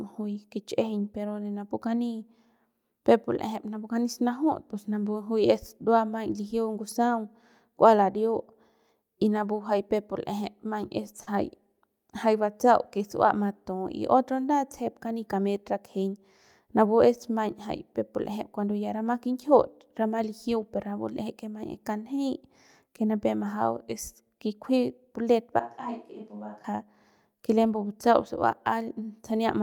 juy kichꞌijiñ pero de napu kani peuk pu l'eje de napu kani snajut pus napu es ndua maiñ lijiu ngusaung kua lariu y napu jay peuk pu l'eje maiñ maiñ es jay batsa'au ke su'ua matu y otro nda tsejep kani kamet rakjeiñ napu es maiñ peuk pu l'eje cuando ya rama kinjiut rama lijiu pe napu l'eje que maiñ es kanjey ke nipep majau y es kunji pu let bak'ajay que es pu bakja que lem bu batsau que sua al sania